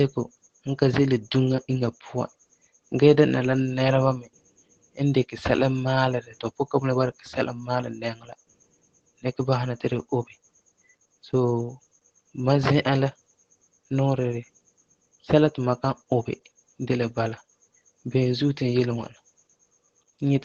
seko n ka ze'ele duŋa inya puan, gee dɛna la nɛreba n dikɛ sɛla maalɛ ti fu ka mina n dikɛ sɛla maalɛ nɛŋɔ la, dikɛ basɛ na ti tu obe, so mam zi'an la nuu de, sɛla ti mam kan obe de la bala. Beni zuo ti n yele bala, n yeti